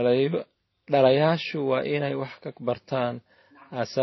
Dhallayaashu waa inay wax ka bartaan